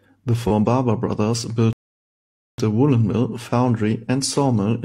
The four Barber brothers built a woollen mill, foundry and sawmill